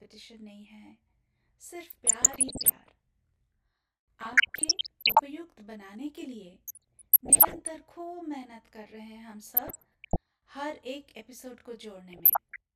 competition नहीं है सिर्फ प्यार ही प्यार आपके उपयुक्त बनाने के लिए निरंतर खूब मेहनत कर रहे हैं हम सब हर एक एपिसोड को जोड़ने में